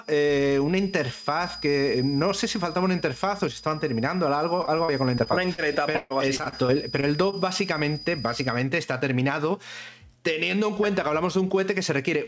eh, una interfaz que. No sé si faltaba una interfaz o si estaban terminando algo. Algo había con la interfaz. Una interetapa pero, o algo así. Exacto. pero el 2 básicamente, básicamente está terminado. Teniendo en cuenta que hablamos de un cohete que se requiere